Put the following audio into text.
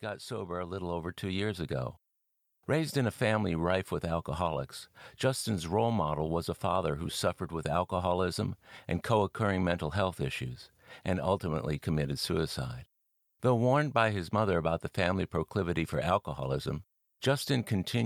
got sober a little over two years ago. Raised in a family rife with alcoholics, Justin's role model was a father who suffered with alcoholism and co occurring mental health issues, and ultimately committed suicide. Though warned by his mother about the family proclivity for alcoholism, Justin continued